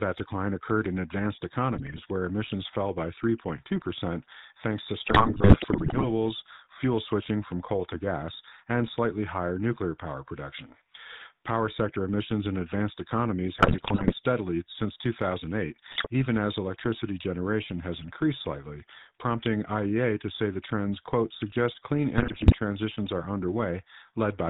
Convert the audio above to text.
that decline occurred in advanced economies, where emissions fell by 3.2% thanks to strong growth for renewables, fuel switching from coal to gas, and slightly higher nuclear power production. Power sector emissions in advanced economies have declined steadily since 2008, even as electricity generation has increased slightly, prompting IEA to say the trends, quote, suggest clean energy transitions are underway, led by